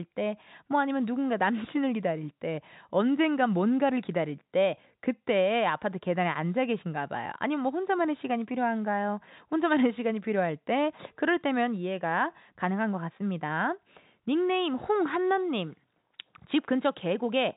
때, 뭐 아니면 누군가 남친을 기다릴 때, 언젠간 뭔가를 기다릴 때, 그때 아파트 계단에 앉아 계신가 봐요. 아니면 뭐 혼자만의 시간이 필요한가요? 혼자만의 시간이 필요할 때, 그럴 때면 이해가 가능한 것 같습니다. 닉네임 홍한나님. 집 근처 계곡에